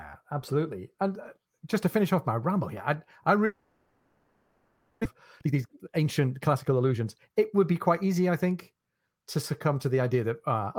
absolutely. And uh, just to finish off my ramble here, I I really these these ancient classical illusions. It would be quite easy, I think, to succumb to the idea that uh,